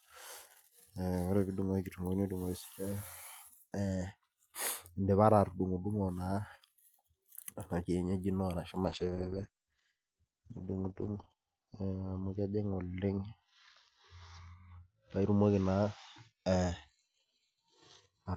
kitunkuu indipa taa atudungudungo Nena kienyeji ino ashu misheveve nidungudungu amu kejing oleng paa itumoki naa